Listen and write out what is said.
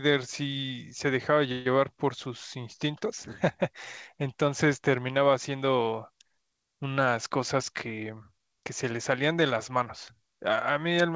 sí se dejaba llevar por sus instintos. Entonces terminaba haciendo unas cosas que, que se le salían de las manos. A, a mí él